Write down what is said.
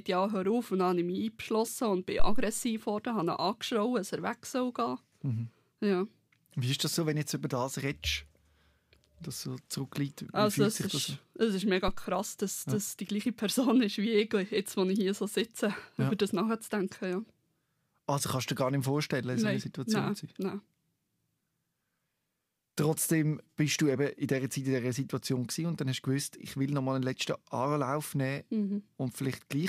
ja, hör auf. Und dann habe ich mich eingeschlossen und bin aggressiv geworden, habe ihn angeschrien, dass er weg soll gehen. Mhm. Ja. Wie ist das so, wenn du jetzt über das redest? Das so zurückliegt? Wie also es ist, so? es ist mega krass, dass ja. das die gleiche Person ist wie ich, jetzt, wo ich hier so sitze, ja. über das nachzudenken. Ja. Also kannst du dir gar nicht vorstellen, in so einer Situation nein, zu sein? Nein. Trotzdem bist du eben in dieser Zeit, in dieser Situation gewesen und dann hast du gewusst, ich will nochmal einen letzten Anlauf nehmen mhm. und vielleicht gleich